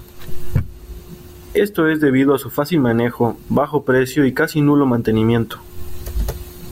Esto es debido a su fácil manejo, bajo precio y casi nulo mantenimiento.